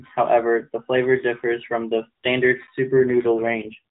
however, the flavour differs from the standard Super Noodle range.